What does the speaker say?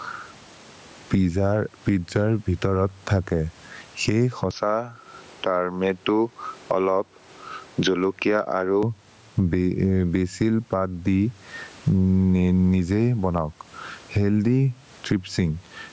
पिज्जर् पिज्जर् बितोरत् थके। हेइ क्सस, तोमतो, अलोप्, जोलोकिअ अरो, बेसिल् पत् दि निजे बनौक्। हेल्दि त्रिप्सिन्ग्,